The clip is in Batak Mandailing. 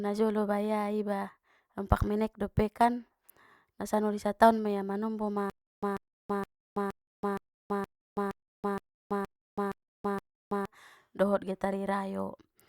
najolo baya iba dompak menek dope kan, nasanoli sataon mia manombo manga- dohot get ari rayo,